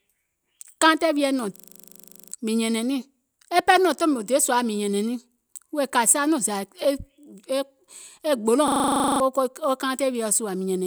kaantè wiɛ̀ nɔ̀ŋ mìŋ nyɛ̀nɛ̀ŋ niìŋ e ɓɛɛ nɔ̀ŋ tòmò deè sòa mìŋ nyɛ̀nɛ̀ŋ niìŋ, wèè kȧìsa nɔŋ zȧ e gbolòùŋ e kaantè wiɔ̀ sùȧ mìŋ nyɛ̀nɛ̀ŋ